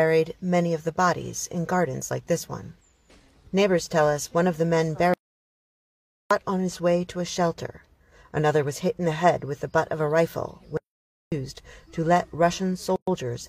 buried many of the bodies in gardens like this one. Neighbors tell us one of the men buried shot on his way to a shelter Another was hit in the head with the butt of a rifle when refused to let Russian soldiers